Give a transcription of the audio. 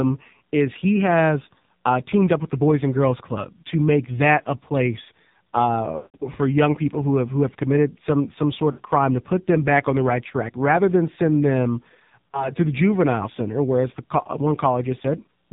them is he has uh, teamed up with the Boys and Girls Club to make that a place uh, for for young people who have who have committed some some sort crime to put them back on the right track rather than send them to the juvenile center. Whereas the co- uh, one caller just said